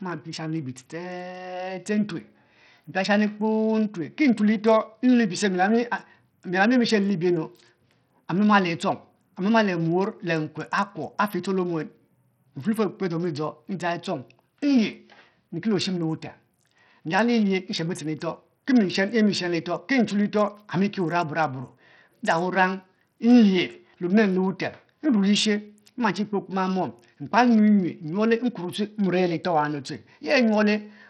mma pie lishani libie ste ste ste mtue mpiak lighani kpoo ki ntue litoh miel ami shero libu nu amimu le itchong mour le nkue akuo afe etchong le muen nfulifu akpe pke a dzomi dzo ndzang itchong nlie nri ki le oshem le wutem nlielie nshan bitem litoh ki nshen le amishen litoh kineha lito amilie wurang aburabuo, nzang wurong nlie le linem lewutem nrue lighe mma che kpe okpoma muom mkpo lo nyue nyuole nkur tu mmuor ehe liot wa tue he agur le